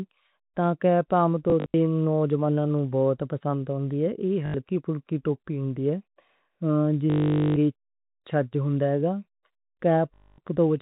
ایہ ہلکی پھلکی ٹوپی ہندی اے۔ کیپ دھوپ توں